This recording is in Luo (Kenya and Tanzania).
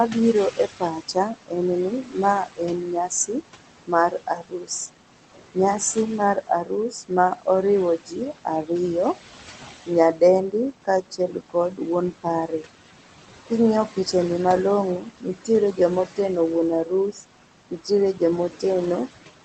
biro e pacha en ni ma en nyasi mar arus. Nyasi mar arus ma oriwo jii ariyo, nyadendi kachiel kod wuon pare. King'iyo pichani malong'o nitiere jomoteno wuon harus, ntiere jomoteno